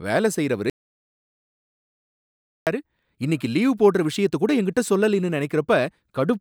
வேலை செய்யறவரு, எடுத்துக்குறாரு, இன்னிக்கு லீவு போடுற விஷயத்தை கூட என்கிட்ட சொல்லலைன்னு நினைக்கிறப்ப